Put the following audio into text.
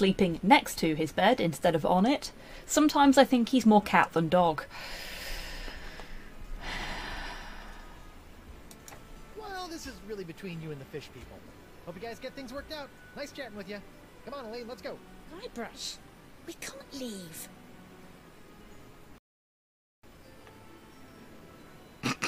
sleeping next to his bed instead of on it. Sometimes I think he's more cat than dog. really between you and the fish people. Hope you guys get things worked out. Nice chatting with you. Come on, Elaine, let's go. Guybrush, we can't leave.